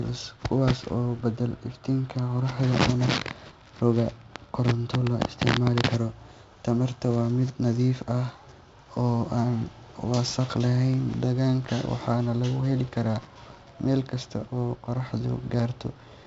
kuwaas oo badala iftiinka qorraxda una roga koronto la isticmaali karo. Tamartan waa mid nadiif ah oo aan wasakhayn deegaanka, waxaana laga heli karaa meel kasta oo qorraxdu gaarto.